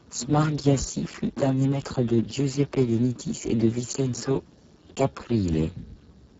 Smargiassi fut un des maîtres de Giuseppe De Nittis et de Vincenzo Caprile.